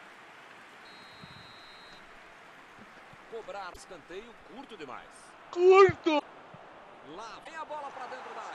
Cobraram escanteio curto demais. Curto! Lá vem a bola para dentro da